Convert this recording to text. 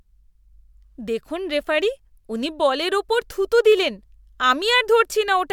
দেখুন রেফারি, উনি বলের ওপর থুথু দিলেন। আমি আর ধরছি না ওটা